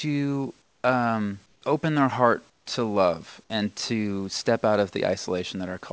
to um, open their heart to love and to step out of the isolation that our